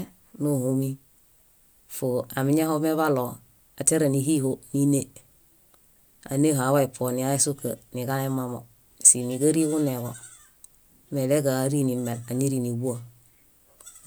níġumin. Fóo amiñahomeḃalo atiara níhiho, níne, áneho aḃaan niṗuõs, nila ésuka, niġalemmamo síniġarĩġuneġo. Me eleġaɭo árin nimel, áñariniḃua,